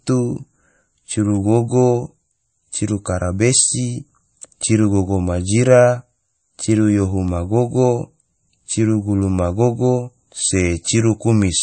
ciru gogo, ciru karabesi, ciru gogo ma jira, ciru yohu ma gogo, ciru gulu ma gogo, se ciru kumis